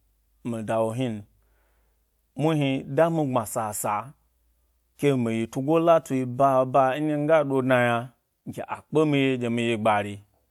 mi da wo hnin, muhni damgbma sa’sa ke mi yi tugo latuyi, baba nɗye miga ɓo dna yna gye a kpemi ye mi yi gbari.